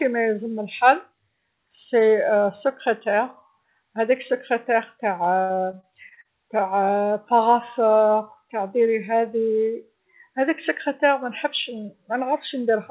كيما يلزم الحال هي سكريتيرا، هاذيك سكريتير تع تع بارافور تع ديري هاذي، هذاك سكريتير منحبش منعرفش نديرها،